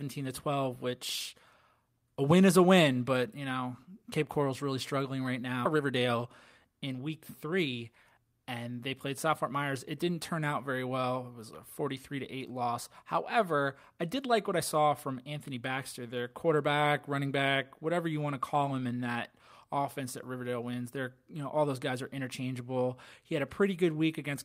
to 12, which a win is a win, but you know, Cape Coral's really struggling right now. Riverdale in week 3 and they played South Fort Myers. It didn't turn out very well. It was a 43 to 8 loss. However, I did like what I saw from Anthony Baxter, their quarterback, running back, whatever you want to call him in that offense that Riverdale wins. They're, you know, all those guys are interchangeable. He had a pretty good week against